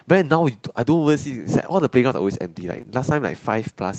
then now we I don't even see it's like all the playgrounds are always empty right last time like five plus